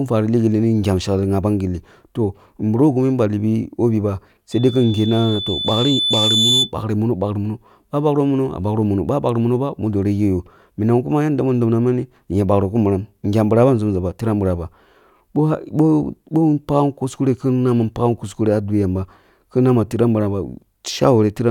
ni ngyam shekli ghaban gilli toh buro gimi ballibi bobiba sedeki ghe nama bak bakri muno bakri muno bakri muno, ba bakromuno yah bakro muno ba bakri muno ba ah bakri mumoba mudo rege yoh minam kuma yadda mi dobna mini ya bakri ka muram ngyam biraha nzumzaba tiram biraba boh boh boh pagham kuskure kin nam ma pagham kuskure ah dweh yamba ki nama tiram biraba, sheware tiram.